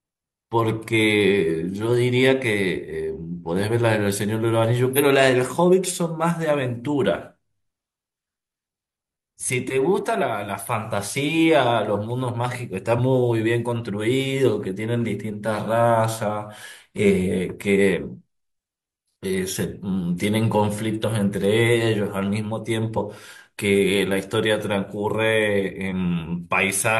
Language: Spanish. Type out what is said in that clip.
porque yo diría que eh, podés ver la del Señor de los Anillos, pero la del Hobbit son más de aventura. Si te gusta la, la fantasía, los mundos mágicos, están muy bien construidos, que tienen distintas razas, eh, que eh, se, mm, tienen conflictos entre ellos, al mismo tiempo que la historia transcurre en paisajes.